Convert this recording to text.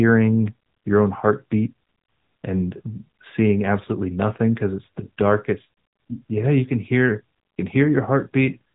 hearing your own heartbeat and seeing absolutely nothing because it's the darkest. Yeah, you can hear you can hear your heartbeat.